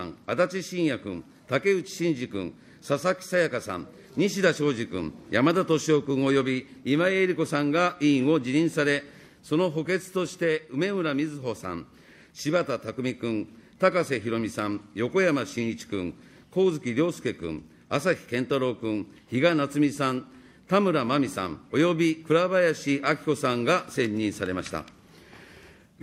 ん、足立信也君、竹内真二君、佐々木さやかさん、西田昌司君、山田敏夫君及び今井絵理子さんが委員を辞任され、その補欠として梅村瑞穂さん、柴田匠君、高瀬博美さん、横山真一君、上月良介君、朝日健太郎君、比嘉夏美さん、田村真美さん、および倉林明子さんが選任されました。